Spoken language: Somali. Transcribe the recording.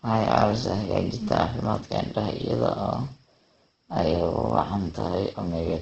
Waxay caawisaa hagaajinta caafimaadka indhaha iyada oo ay ugu wacan tahay omega-3